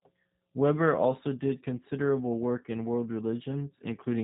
Weber also did considerable work in world religions, including